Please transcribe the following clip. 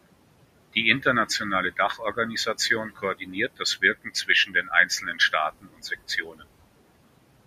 Die Internationale Dachorganisation koordiniert das Wirken zwischen den einzelnen Staaten und Sektionen.